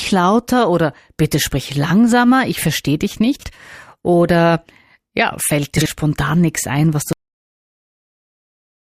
lauter oder bitte sprich langsamer, ich verstehe dich nicht? Oder ja, fällt dir spontan nichts ein, was du